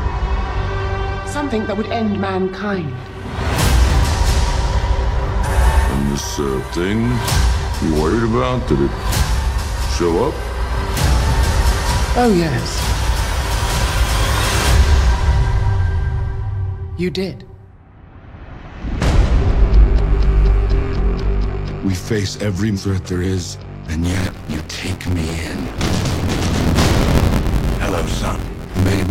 Something that would end mankind. And this uh, thing you worried about, did it show up? Oh, yes. You did. We face every threat there is, and yet you take me in. Hello, son. Made